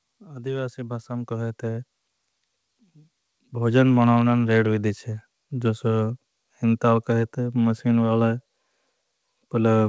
आदिवशी भासम कहे ते भोजन मनावनान। रेडविदी छे जोसे हिंटाल कहे ते मसीन वाले